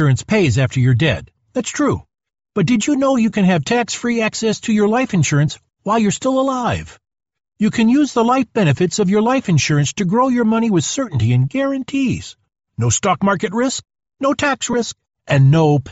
insurance pays after you're dead. That's true. But did you know you can have tax free access to your life insurance while you're still alive? You can use the life benefits of your life insurance to grow your money with certainty and guarantees. No stock market risk, no tax risk, and no